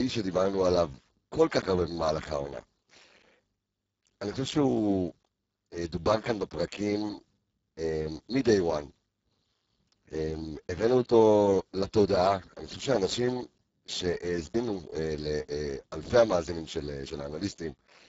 האיש שדיברנו עליו כל כך הרבה במהלך העונה. אני חושב שהוא אה, דובר כאן בפרקים מ-day one. אמ, הבאנו אותו לתודעה. אני חושב שאנשים שהאזינו לאלפי המאזינים של, של האנליסטים,